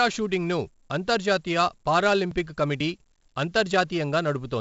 షూటింగ్ను, అంతర్జాతీయ Paralympic committee అంతర్జాతీయంగా నడుపుతోంది.